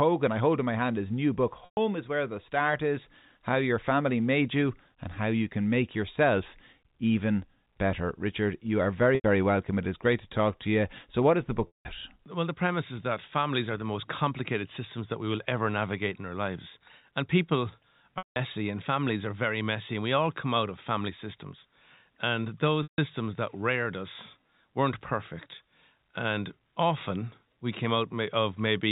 Hogan. I hold in my hand his new book, Home is Where the Start Is How Your Family Made You and How You Can Make Yourself Even Better. Richard, you are very, very welcome. It is great to talk to you. So, what is the book about? Well, the premise is that families are the most complicated systems that we will ever navigate in our lives. And people messy and families are very messy, and we all come out of family systems. And those systems that reared us weren't perfect. And often we came out of maybe